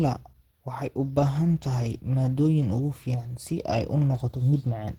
waxay u baahan tahay maaddooyinka ugu fiican si ay u noqoto mid macaan.